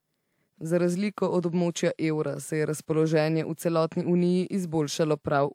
Za razliko od območja evra se je razpoloženje v celotni uniji izboljšalo prav